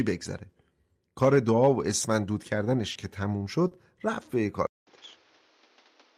بگذره کار دعا و اسمندود دود کردنش که تموم شد رفت به کار خودش